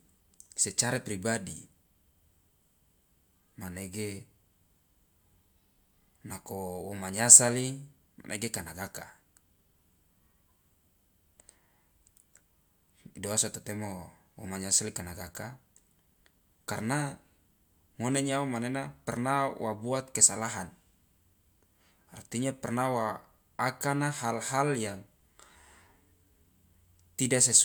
secara pribadi manege nako wo manyasali manege ka nagaka, doa so to temo o manyasali ka nagaka? Karena ngone nyawa manena pernah wa buat kesalahan, artinya pernah wa akana hal- hal yang tidak